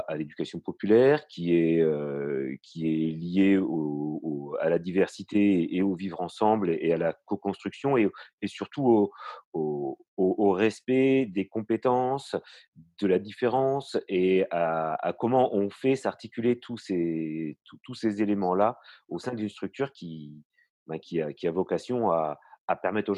à l'éducation populaire, qui est, euh, qui est lié à la diversité et au vivre ensemble et à la co-construction et, surtout au, respect des compétences, de la différence et à, comment on fait s'articuler tous ces, tous ces éléments-là au sein d'une structure qui, ben, qui, a, vocation à, à permettre aux